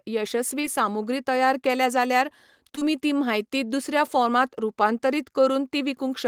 यशस्वी सामुग्री तयार केल्या जाल्यार, तुमी ती म्हायती दुसऱ्या फॉर्मांत रुपांतरीत करून ती विकूंक